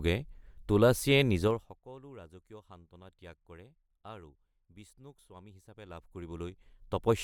লগে তুলাচীয়ে নিজৰ সকলো ৰাজকীয় সান্ত্বনা ত্যাগ কৰে আৰু বিষ্ণুক স্বামী হিচাপে লাভ কৰিবলৈ তপস্যা